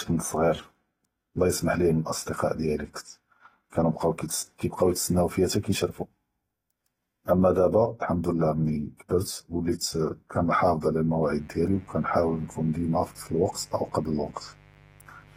כנת סג’יר אללה יסמה להם אלאסד’קה דיאלי כאן כיבקאוו יסתנאוו פיה חתה כישרפו, אמא דאבא אלחמדוליללה, מין כברת ולט כנהפ’ז עלא אלמוואעיד דיאלי או כנה’ואול נكون דימה פ אלוווקט או קבל אלוווקט,